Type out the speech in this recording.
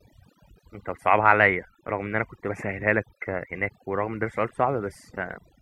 انت بتصعبها عليا رغم ان انا كنت بسهلها لك آه، هناك ورغم ان ده سؤال صعب بس اه